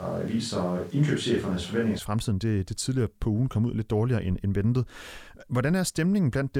der øh, viser indkøbschefernes forventninger til fremtiden, det, det tidligere på ugen kom ud lidt dårligere end, end ventet. Hvordan er stemningen blandt